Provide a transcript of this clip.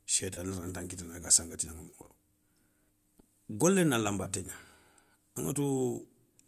cheytané rantan kitana aga sanga tinaŋa mokho yogo. golé nalla nbaté gna, a ŋa tou